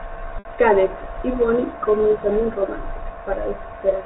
Kenneth y Bonnie comienzan un romance, para desesperación